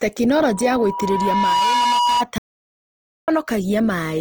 Tekinoroji ya gũitĩrĩria maĩ na matata nĩkũhonokagia maĩ